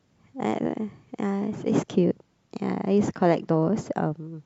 uh uh ya it's cute ya I used collect those uM